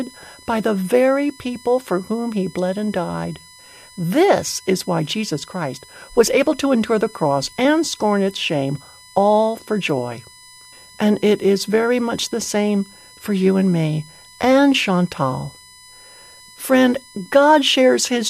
by the very people for whom he bled and died. This is why Jesus Christ was able to endure the cross and scorn its shame, all for joy. And it is very much the same for you and me and Chantal. Friend, God shares his